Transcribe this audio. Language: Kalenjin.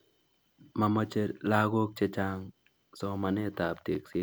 Momoje lakok Che Chang somanet ab tekset